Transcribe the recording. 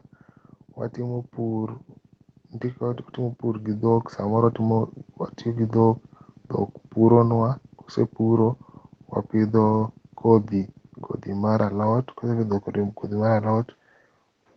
watimo pur nitie kaka watimo pur gi dhok samoro watiyo gi dhok, dhok puronwa kose puro wapidho kodhi, kodhi mar alot, kawasepidho kodhi mar alot,